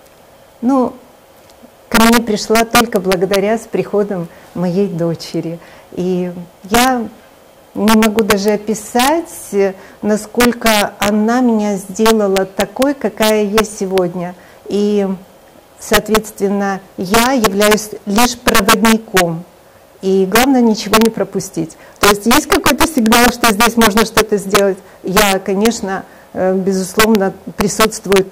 ну, ко мне пришла только благодаря с приходом моей дочери. И я не могу даже описать, э, насколько она меня сделала такой, какая я сегодня. И, соответственно, я являюсь лишь проводником. И главное ничего не пропустить. То есть есть какой-то сигнал, что здесь можно что-то сделать. Я, конечно, Э, безусловно, присутствуют